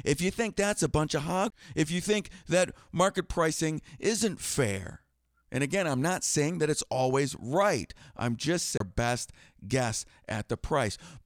if you think that's a bunch of hogwash, if you think that market pricing isn't fair. And again, I'm not saying that it's always right. I'm just saying our best guess at the price.